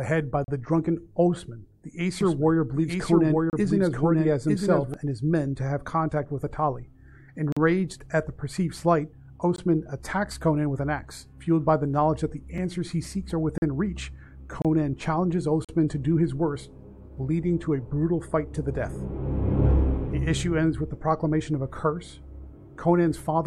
the head by the drunken Osman. The Aesir warrior believes Conan isn't as worthy as himself and his men to have contact with Atali. Enraged at the perceived slight, Osman attacks Conan with an axe. Fueled by the knowledge that the answers he seeks are within reach, Conan challenges Osman to do his worst, leading to a brutal fight to the death. The issue ends with the proclamation of a curse, Conan's father